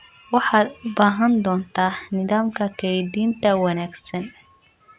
Waxaad u baahan doontaa nidaamka kaydinta wanaagsan.